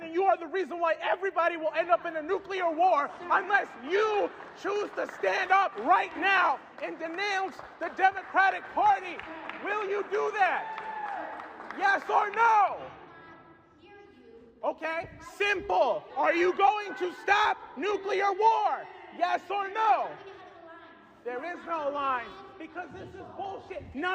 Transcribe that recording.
and you are the reason why everybody will end up in a nuclear war unless you choose to stand up right now and denounce the Democratic Party. Will you do that? Yes or no? Okay, simple. Are you going to stop nuclear war? Yes or no? There is no line because this is bullshit. None